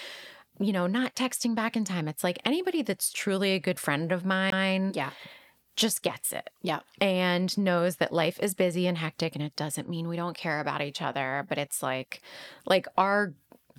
you know not texting back in time it's like anybody that's truly a good friend of mine yeah just gets it. Yeah. And knows that life is busy and hectic and it doesn't mean we don't care about each other, but it's like like our